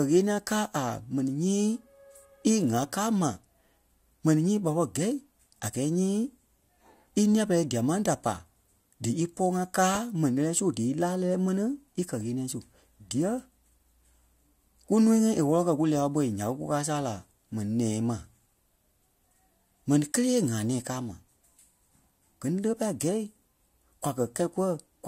ɣeniɛi káa a mɛni nyii í ŋaa káa ma, mɛni nyii ɓa pɔri gɛ̀i a gɛɛ nyii í nîa-pɛlɛɛ dia máŋ da pai dí ípɔɔ ŋa káa mɛni lɛ́lɛ su dí í láa lɛ́lɛɛ mɛni íkɛ ɣeniɛ su. Díyɛɛ kúnuu ŋí é wɔ́lɔ kɛ́ kúlia-woo ɓôi nya ɓe kúkaa saa la mɛni nɛ̃ɛ ma. Mɛni kélee ŋa nɛ̃ɛ káa ma. Gɛ́ ni le ɓé pâi gɛ̂i kwa kɛ̀ kɛ̂i kûɛi kwa